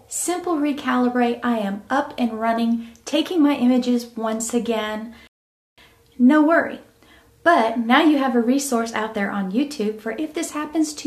Simple recalibrate, I am up and running, taking my images once again, no worry. But now you have a resource out there on YouTube for if this happens to